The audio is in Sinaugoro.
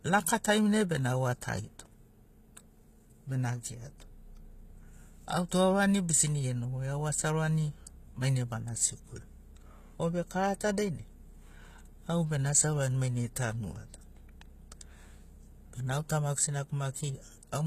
Laka taiminai bena au atagito bena akirato autu aurani bisini genogoi au asi aurani mainai bana sikuri o be karata dainai au bena asi aurani mainai tanu atato bena au tamagu sinagu maki au